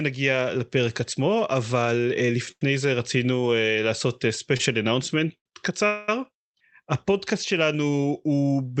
נגיע לפרק עצמו, אבל uh, לפני זה רצינו uh, לעשות ספיישל uh, אנאונסמנט קצר. הפודקאסט שלנו הוא